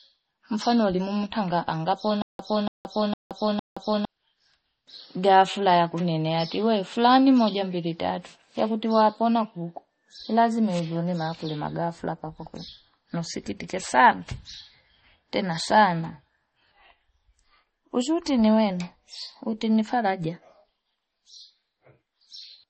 mfano walilumtanga angapona Gafla ya kunyene ati, we, fulani moja mbiri tatu, ya kutivu hapona kuku. Lazimi uzoni makule mga gafla pako kwenye. Nusikitike sana. Tena sana. Uzuti niwenu. Uti nifaraja.